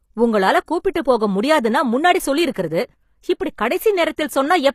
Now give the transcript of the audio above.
உங்களால கூப்பிட்டு போக முடியாதுன்னா முன்னாடி சொல்லி இருக்கிறது. இப்படி கடைசி நேரத்தில் சொன்னா